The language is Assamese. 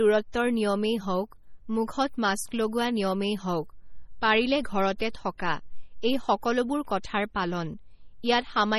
দূৰত্বৰ নিয়মেই হওক, মুখত মাস্ক লগোৱা নিয়মেই হওক, পাৰিলে ঘৰতে থকা, এই সকলোবোৰ কথাৰ পালন, ইয়াত